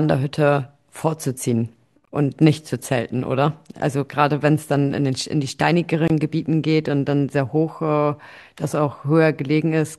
Wanderhütte vorzuziehen und nicht zu zelten, oder? Also gerade wenn es dann in den, in die steinigeren Gebieten geht und dann sehr hoch, äh, das auch höher gelegen ist,